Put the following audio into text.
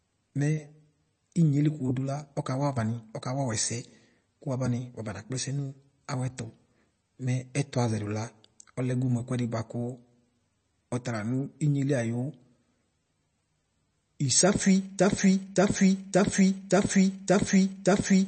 Mɛ inyeli kʋ wʋdʋ la ɔkawa vaw ɔkawʋ ɛsɛ kʋ wavaw wabana kplɛsɛ nawʋɛtʋ mɛ ɛtʋzɛdʋ la ɔlɛ goo miʋ ɛkʋɛdi kʋ ɔtala wʋ inyeli ayʋ isafʋi